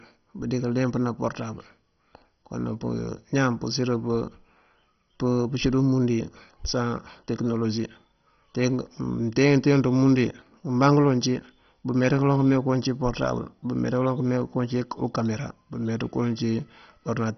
bëdikaleempëna uporëtabël kon, ñáan purësir pëci di umundu wi san tekënolosi mte- këte ţi umundu wi ngëbangëlon ci bëmeţ kalon këme ko unciwi uporëtabël bëmeţ kalon këme ko unciwi ukamera bëmeţ ko unciwi uworënatër.